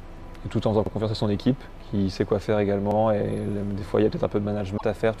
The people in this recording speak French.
tout en faisant confiance à son équipe, qui sait quoi faire également. Et des fois, il y a peut-être un peu de management à faire,